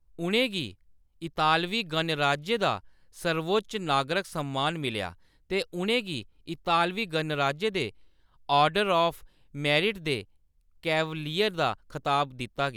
उʼनें गी इतालवी गणराज्य दा सर्वोच्च नागरक सम्मान मिलेआ ते उʼनें गी इतालवी गणराज्य दे ऑर्डर ऑफ मेरिट दे "कैवलियर" दा खताब दित्ता